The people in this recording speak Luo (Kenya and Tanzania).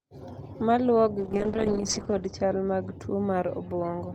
maluwogi gin ranyisi kod chal mag tuo mar obuongo